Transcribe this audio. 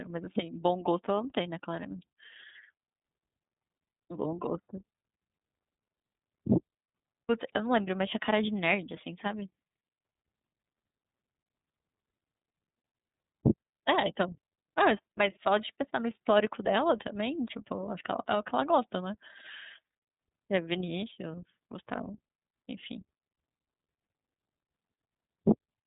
mas assim, bom gosto ela não tem, né, claramente. Bom gosto. Putz, eu não lembro, mas tinha cara de nerd, assim, sabe? É, então. Ah, mas, mas só de pensar no histórico dela também, tipo, acho que ela, é o que ela gosta, né? É Vinícius, Gustavo, enfim.